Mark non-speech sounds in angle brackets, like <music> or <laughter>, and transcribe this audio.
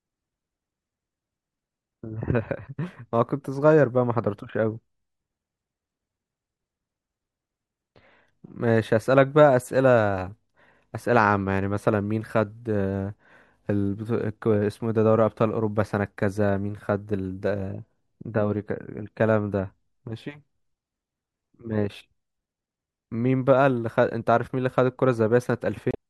<laughs> ما كنت صغير بقى ما حضرتوش قوي ماشي اسالك بقى اسئله اسئله عامه يعني مثلا مين خد آه، البطو... الك- اسمه إيه ده دوري ابطال اوروبا سنه كذا مين خد الدوري ك... الكلام ده ماشي ماشي مين بقى اللي خد انت عارف مين اللي خد الكره الذهبيه سنه 2000